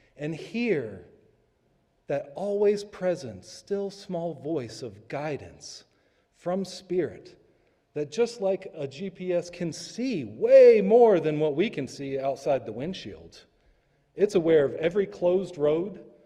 and hear that always present, still small voice of guidance from Spirit that just like a GPS can see way more than what we can see outside the windshield, it's aware of every closed road,